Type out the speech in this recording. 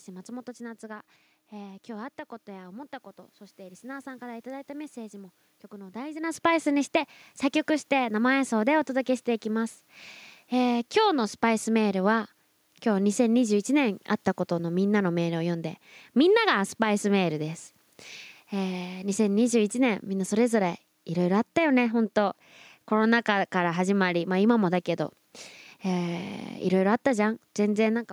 松本千夏が、えー、今日会ったことや思ったこと、そしてリスナーさんからいただいたメッセージも曲の大事なスパイスにして、作曲して生演奏でお届けしていきます。えー、今日のスパイスメールは、今日2021年あったことのみんなのメールを読んで、みんながスパイスメールです。えー、2021年みんなそれぞれいろいろあったよね、本当コロナ禍から始まり、まあ今もだけど、えー、いろいろあったじゃん。全然なんか